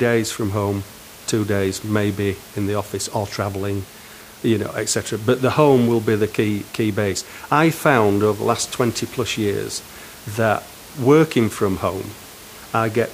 days from home, two days maybe in the office or traveling. You know, etc. But the home will be the key key base. I found over the last twenty plus years that working from home I get